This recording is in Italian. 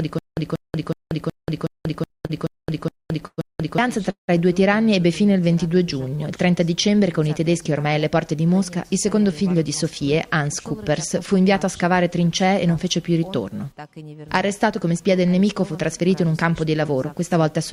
L'alleanza tra i due tiranni ebbe fine il 22 giugno. Il 30 dicembre, con i tedeschi ormai alle porte di Mosca, il secondo figlio di Sofie, Hans Coopers, fu inviato a scavare trincee e non fece più ritorno. Arrestato come spia del nemico, fu trasferito in un campo di lavoro, questa volta